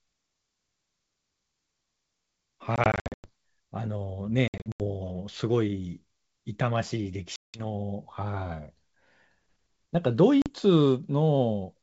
はい。あのね、もうすごい痛ましい歴の、はい。なんかドイツの